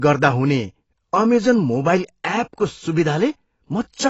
गर्दा हुने Amazon mobile एपको सुविधाले म